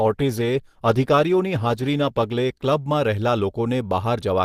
ઓર્ટિઝે, અધિકારીઓની હાજરીના પગલે ક્લબમાં રહેલા લોકોને બહાર જવા